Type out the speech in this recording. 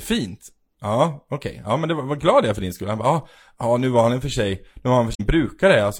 jättefint. Ja, okej. Okay. Ja, men det var, var glad jag för din skull. Han bara, ah, ja, nu var han för sig, nu var han för en brukare, alltså